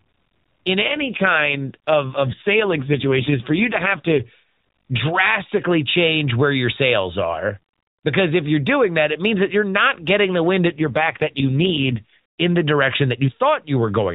in any kind of, of sailing situation is for you to have to drastically change where your sails are. Because if you're doing that, it means that you're not getting the wind at your back that you need in the direction that you thought you were going